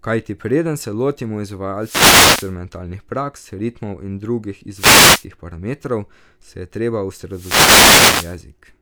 Kajti preden se lotimo izvajalskih inštrumentalnih praks, ritmov in drugih izvajalskih parametrov, se je treba osredotočiti na jezik.